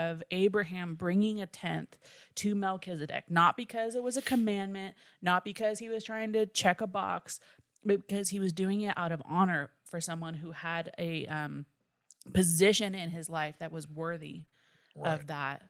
of Abraham bringing a tenth to Melchizedek, not because it was a commandment, not because he was trying to check a box, because he was doing it out of honor for someone who had a um, position in his life that was worthy right. of that